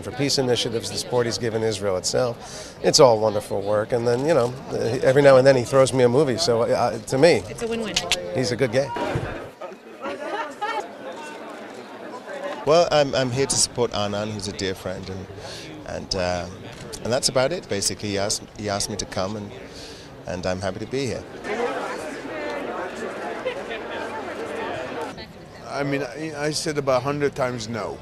for peace initiatives, the support he's given Israel itself, it's all wonderful work. And then, you know, every now and then he throws me a movie. So uh, uh to me, it's a win win. He's a good guy. Well, I'm, I'm here to support Arnon, who's a dear friend, and and uh, and that's about it. Basically, he asked he asked me to come, and and I'm happy to be here. I mean, I, I said about 100 times no.